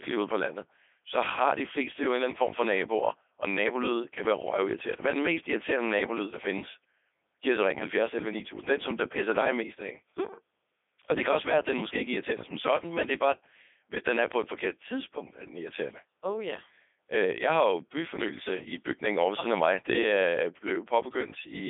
ude på landet, så har de fleste jo en eller anden form for naboer, og nabolyd kan være røvirriterende. Hvad er den mest irriterende nabolyd, der findes? giv os ring 70 11 9000. Den, som der pisser dig mest af. Hmm. Og det kan også være, at den måske ikke er irriterende som sådan, men det er bare, hvis den er på et forkert tidspunkt, er den irriterende. Oh ja. Yeah. Øh, jeg har jo byfornyelse i bygningen over ved siden af mig. Det er blevet påbegyndt i